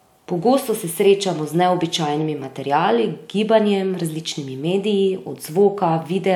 Pogosto se srečamo z neobičajnimi materiali, gibanjem, različnimi mediji, od zvoka, videa,